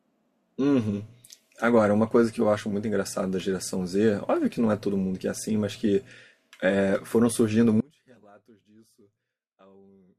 Uhum. Agora, uma coisa que eu acho muito engraçada da geração Z, óbvio que não é todo mundo que é assim, mas que é, foram surgindo muitos